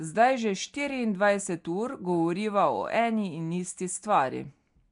Zdaj že štiriindvajset ur govoriva o eni in isti stvari.